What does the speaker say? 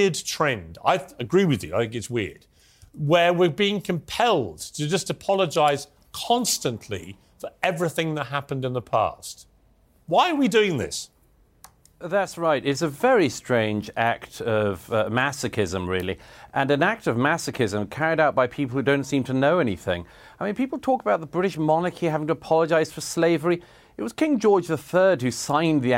trend. I agree with you. I think it's weird, where we're being compelled to just apologise constantly for everything that happened in the past. Why are we doing this? That's right. It's a very strange act of uh, masochism, really, and an act of masochism carried out by people who don't seem to know anything. I mean, people talk about the British monarchy having to apologize for slavery. It was King George III who signed the